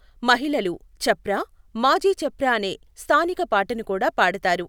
మహిళలు ఛప్రా మాఝీ ఛప్రా అనే స్థానిక పాటను కూడా పాడతారు.